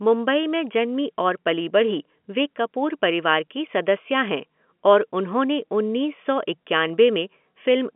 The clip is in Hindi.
मुंबई में जन्मी और पली बढ़ी, वे कपूर परिवार की सदस्या हैं और उन्होंने उन्नीस सौ इक्यानबे में फिल्म